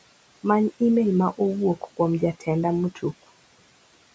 Many imel ma owuok kuom jatenda Mutuku.